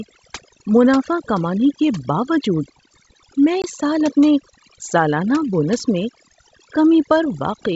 منافع کمانے کے باوجود، میں اس سال اپنے سالانہ بونس میں کمی پر واقعی